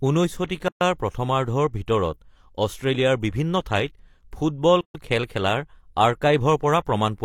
১৯ শতিকাৰ প্ৰথমাৰ্ধৰ ভিতৰত অষ্ট্ৰেলিয়াৰ বিভিন্ন ঠাইত ‘ফুট-বল’ খেল খেলাৰ আৰ্কাইভৰ পৰা প্ৰমাণ